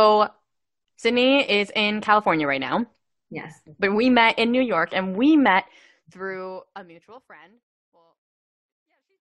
so Sydney is in California right now. Yes. But we met in New York and we met through a mutual friend. Well, yeah, she's